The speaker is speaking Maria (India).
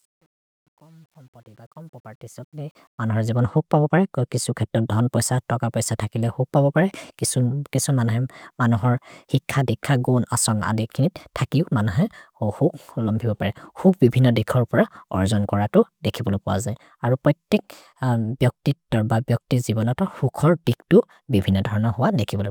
हम्प तेब, कम् पपर्ति सक्ले, मनर् जिबन् हुक् प बोले, करन्त् किसु खेतु धन् पैस, तक पैस थकि लिजे हुक् प बोले। किसु मनर् हिक्ख देख गुन् असन्ग देखिनित् थकि लिजे मनर् जिबन् हुक् प बोले। हुक् बेभिन देखर् पर अर्जन् करतु देखि बोल प जै। अरो प्ēर् तिक् बिअक्तित् बर् बिअक्तित् जिबनत हुखर् तिक् तु बेभिन धर्न हुअ देखि बोल